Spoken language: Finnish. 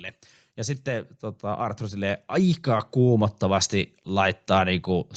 Ja sitten tota, Arthur sille aika kuumottavasti laittaa niinku